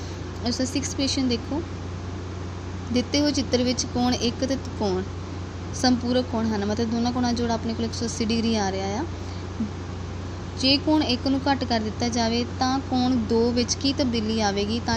ਉਸ ਦਾ 6th question ਦੇਖੋ ਦਿੱਤੇ ਹੋਏ ਚਿੱਤਰ ਵਿੱਚ ਕੋਣ ਇੱਕ ਤੇ ਕੋਣ ਸੰਪੂਰਕ ਕੋਣ ਹਨ ਮਤਲਬ ਦੋਨਾਂ ਕੋਣਾਂ ਦਾ ਜੋੜ ਆਪਣੇ ਕੋਲ 180 ਡਿਗਰੀ ਆ ਰਿਹਾ ਆ ਜੇ ਕੋਣ ਇੱਕ ਨੂੰ ਘੱਟ ਕਰ ਦਿੱਤਾ ਜਾਵੇ ਤਾਂ ਕੋਣ 2 ਵਿੱਚ ਕੀ ਤਬਦੀਲੀ ਆਵੇਗੀ ਤਾਂ